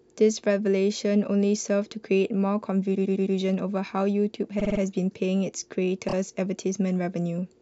this revelation only served to create more confusion over how YouTube has been paying its creators advertisement revenue